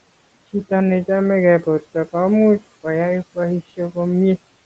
chito ne chamegei borto ko much kuyai boisie komye